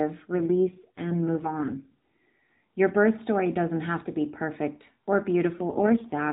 release, and move on. Your birth story doesn't have to be perfect or beautiful or sad